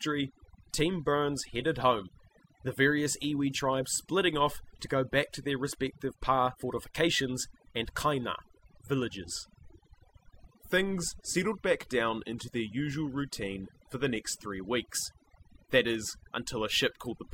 victory, Team Burns headed home, the various Iwi tribes splitting off to go back to their respective Pa fortifications and Kaina, villages. Things settled back down into their usual routine for the next three weeks. That is, until a ship called the